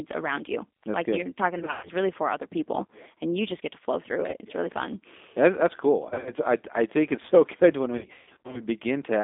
around you that's like good. you're talking about is really for other people and you just get to flow through it it's yeah. really fun that's cool and it's I, I think it's so good when we when we begin to